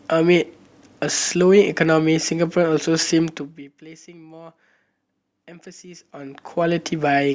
amid a slowing economy Singaporean also seem to be placing more emphasis on quality buying